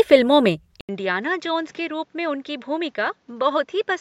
फिल्मों में Indiana Jones के रूप में उनकी भूमिका बहुत ही